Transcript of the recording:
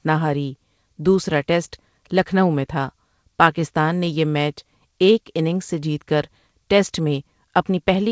نہ ہاری دوسرا ٹیسٹ لکھنئو میں تھا پاکستان نے یہ میچ ایک اننگز سے جیت کر ٹیسٹ میں اپنی پہلی